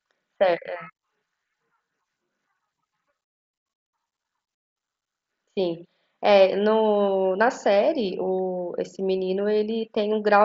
certo, sim. É, no, na série, o, esse menino, ele tem um grau,